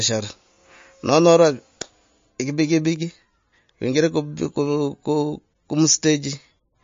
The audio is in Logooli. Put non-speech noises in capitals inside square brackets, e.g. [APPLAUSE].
biashara. Nanyora ebigibigi yingire lu [HESITATION] mustage,